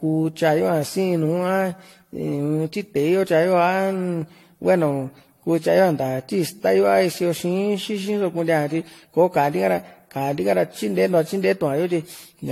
ku tyayo´a sii nùù a tyi te´e yo tyayo a hueno kuu tya yo´a nta tyi istayo a sío xii xíxí so kuntia a tyi ko ka´a lika ra tyintentua tyintee tu ña yo tyi